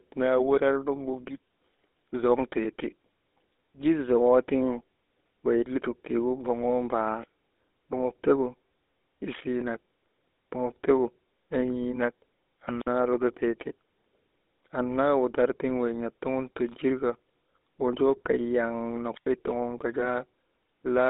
naa wurar nuŋgu gis zoŋtee ti, giszoŋoo tiŋ wey lutok tiigu boŋoo mbaar boŋok tegu isii nak, boŋok tegu en̰ii nak annaa ludatee ti, annaa ludar tiŋ wey tojir ka wojoo kaŋan nokoy toŋon ka jaa